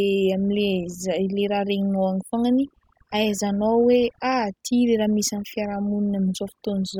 am'le zai- am'le raha regninao agny fognany ahaizanao hoe ah ty le raha misy amin' fiarahamonina am'zao fotoana